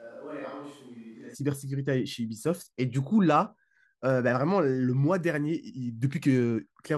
ouais, à un moment, je- il était de la cybersécurité chez Ubisoft. Et du coup, là, euh, bah, vraiment, le mois dernier, il- depuis que Clair